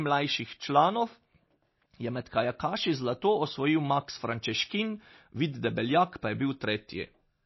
mlajših članov je med kajakaši zlato osvojil Maks Frančeškin, Vid Debeljak pa je bil tretji.